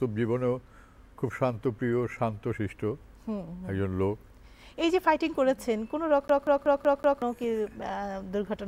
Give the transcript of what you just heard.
জীবনেও খুব শান্তপ্রিয় শান্তশিষ্ট একজন লোক এই যে ফাইটিং করেছেন কোনো রকমের কোনো কি দুর্ঘটনার